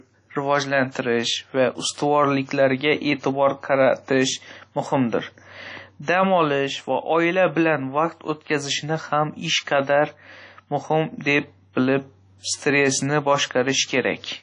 rejalashtirish va ustuvorliklarga e’tibor qaratish muhimdir. Dam olish va oila bilan vaqt o‘tkazishni ham ish qadar muhim deb bilib, stressni boshqarish kerak.